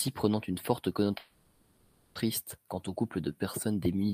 prenant une forte connotation androcentriste quant aux couples de personnes démunies